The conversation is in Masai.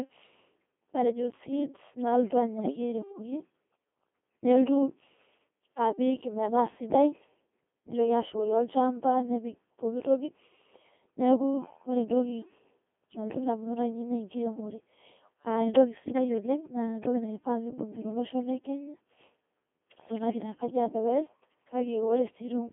tokitin, metejo seeds nalotu aremoki, nelotu apikmetaa sidai, neitoki ashukoki olshamba nepik pooki toki, neaku ore entoki nalotu indamunot ainei nee enkiremore aa entoki sidai oleng, naa entoki naifaa peibung'i te losho le Kenya aisulaki te Kajiaado West kake ore sii to